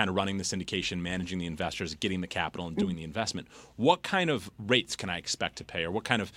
of running the syndication managing the investors getting the capital and doing the investment what kind of rates can i expect to pay or what kind of